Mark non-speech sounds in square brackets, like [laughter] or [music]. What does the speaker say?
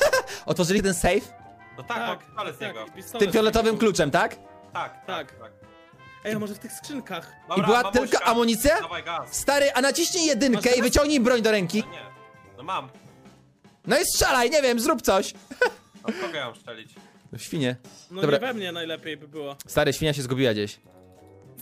[laughs] Otworzyliście ten safe? No tak, tak z niego. Tak, tak, Tym fioletowym kluczem, tak? tak? Tak, tak, tak. Ej, a może w tych skrzynkach? Dobra, I była mamuśka. tylko amunicja? Dawaj gaz. Stary, a naciśnij jedynkę i wyciągnij broń do ręki. No nie, no mam. No i strzelaj, nie wiem, zrób coś. A no kogo ja strzelić? No świnie. No Dobra. nie we mnie najlepiej by było. Stary, świnia się zgubiła gdzieś.